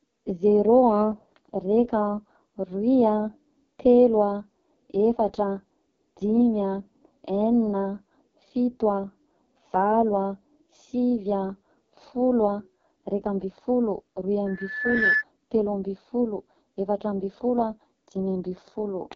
Zero a, reka, roy a, telo a, efatra a, dimy a, enina a, fito a, valo a, sivy a, folo a, raiky amby folo, roy amby folo, telo amby folo, efatra amby folo, dimy amby folo.